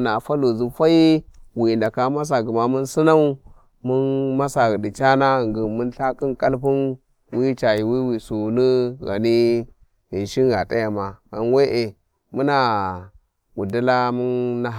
muna talazi fai wi gha ndaka masa gma mun sinau mun masa, ghidi cana ghingin mun lths khin kalpur wiga Ca yuuwi wi suwuni ghani Ghimshon gha tayama ghan we`e muna kudila mun